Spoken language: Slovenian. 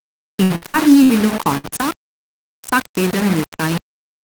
In kar ni bilo konca, vsak teden nekaj.